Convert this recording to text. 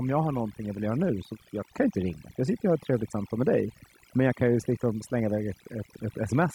om jag har någonting jag vill göra nu så jag kan inte ringa, för jag sitter och har ett trevligt samtal med dig. Men jag kan ju liksom slänga iväg ett, ett, ett sms